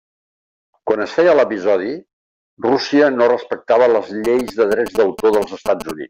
Quan es feia l'episodi, Rússia no respectava les lleis de drets d'autor dels Estats